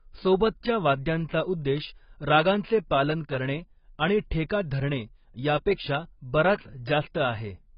सोबतच्या वाद्यांचा उद्देश रागांचे पालन करणे आणि ठेका धरणे यापेक्षा बराच जास्त आहे.